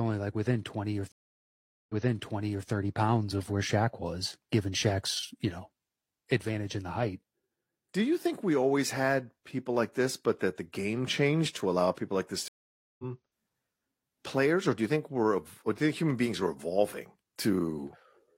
only like within twenty or thirty pounds of where Shaq was, given Shaq's you know advantage in the height. Do you think we always had people like this, but that the game changed to allow people like this to players, or do you think we're, or do you think human beings are evolving to